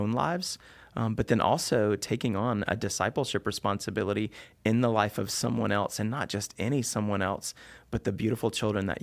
own lives, um, but then also taking on a discipleship responsibility in the life of someone else and not just any someone else, but the beautiful children that